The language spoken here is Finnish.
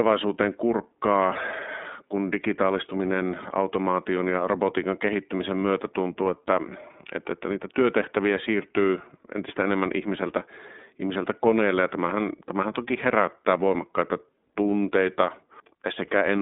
tulevaisuuteen kurkkaa, kun digitaalistuminen, automaation ja robotiikan kehittymisen myötä tuntuu, että, että, että niitä työtehtäviä siirtyy entistä enemmän ihmiseltä, ihmiseltä koneelle. Ja tämähän, tämähän toki herättää voimakkaita tunteita sekä